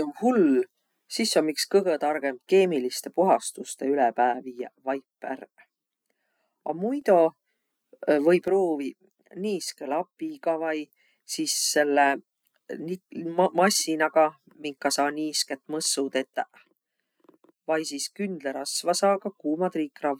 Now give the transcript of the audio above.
om hull, sis om iks kõgõ targõmb keemiliste puhastustõ ülepää viiäq vaip är. A muido või pruuviq niiskõ lapiga vai sis selle massinagaq, minka saa niisket mõssu tetäq. Vai sis kündlerasva saa ka kuuma triikravvaga